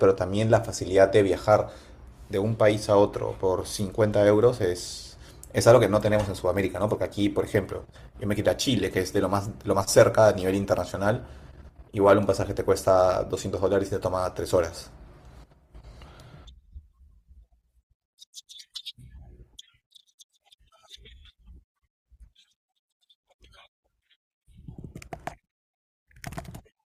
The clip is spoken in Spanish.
pero también la facilidad de viajar de un país a otro por 50 euros es, es algo que no tenemos en Sudamérica, ¿no? Porque aquí, por ejemplo, yo me quito a Chile, que es de lo más, lo más cerca a nivel internacional, igual un pasaje te cuesta 200 dólares y te toma 3 horas.